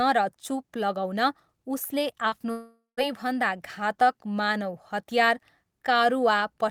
र चुप लगाउन उसले आफ्नो सबैभन्दा घातक मानव हतियार कारुआ